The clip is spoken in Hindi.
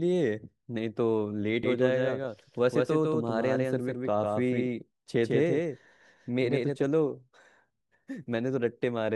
लिए नहीं तो लेट हो जाएगा वैसे तो तुम्हारे आंसर भी काफी अच्छे थे मेरे तो चलो मैंने तो रट्टे मारे